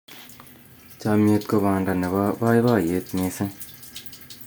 chamiet ko banda nebo baibaiyet mising